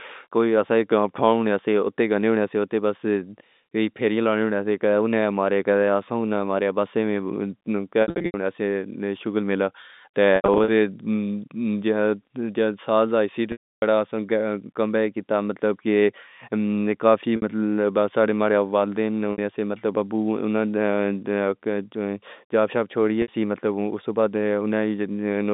کوئی آج ہمیں اتے گانے وغیرہ۔ یہ پھریلا نہیں آتا کہ انہوں نے مارا ہے یا مارا بس میں لگے ہوئے تھے۔ شوگر میلہ تھا اور جب سازہ اسی طرح براں کم بیک کرتا مطلب کہ کافی مطلب ساڑھے ماریو والدین نے مطلب اب وہ ان کا جواب چھوڑا سی مطلب اس سے بعد انہیں